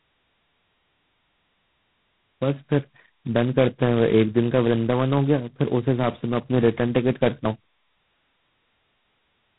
बस फिर डन करते हैं एक दिन का वृंदावन हो गया फिर उस हिसाब से मैं अपनी रिटर्न टिकट करता हूँ